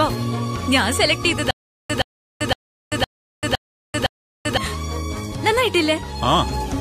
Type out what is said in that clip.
ഞാൻ സെലക്ട് ചെയ്തതാ നന്നായിട്ടില്ലേ ആ